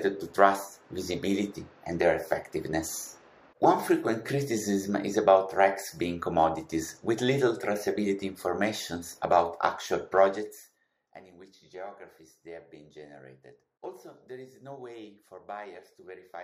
to trust, visibility, and their effectiveness. One frequent criticism is about RECs being commodities with little traceability information about actual projects and in which geographies they have been generated. Also, there is no way for buyers to verify